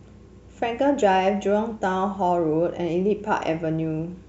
Frankel Drive Jurong Town Hall Road and Elite Park Avenue